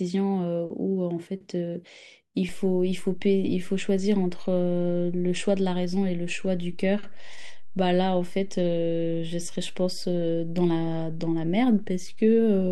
décisions euh, où en fait euh, il faut, il faut, pa- il faut choisir entre euh, le choix de la raison et le choix du cœur, bah là en fait euh, je serais je pense euh, dans la, dans la merde parce que euh,